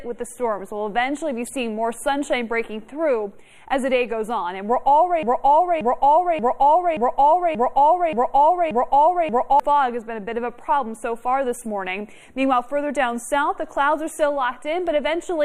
with the storms. We'll eventually be seeing more sunshine breaking through as the day goes on, and we're already fog has been a bit of a problem so far this morning. Meanwhile, further down south, the clouds are still locked in, but eventually